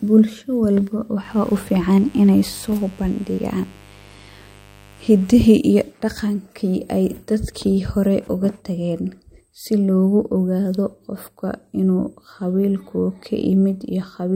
walba waa u fiican iney soo bandhigaan hiddihi iyo dhaqankii ay dadkii hore oga tageen ,si loogu ogaado qofka qawilkuu ka yimid iyo